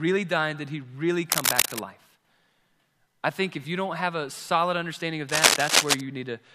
really die and did he really come back to life? I think if you don't have a solid understanding of that, that's where you need to